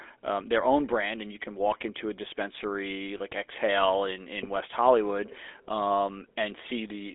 um, their own brand, and you can walk into a dispensary like Exhale in, in West Hollywood um, and see the